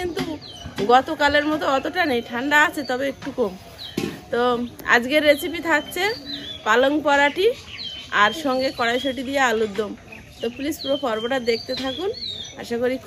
কিন্তু গতকালের মতো অতটা নেই ঠান্ডা আছে তবে একটু কম তো আজকের রেসিপি থাকছে পালং পরাটি আর সঙ্গে কড়াইশুটি দিয়ে আলুর দম তো প্লিজ পুরো পর্বটা দেখতে থাকুন আশা করি